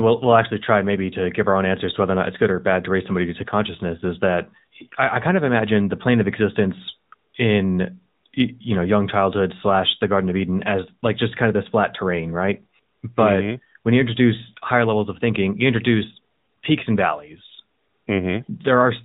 we'll we'll actually try maybe to give our own answers to whether or not it's good or bad to raise somebody to consciousness, is that I, I kind of imagine the plane of existence in you know young childhood slash the Garden of Eden as like just kind of this flat terrain, right? But mm-hmm. when you introduce higher levels of thinking, you introduce peaks and valleys Mm-hmm. There are